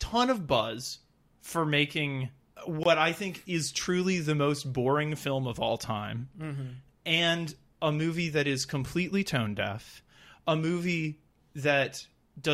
ton of buzz for making what I think is truly the most boring film of all time, mm-hmm. and a movie that is completely tone deaf, a movie that does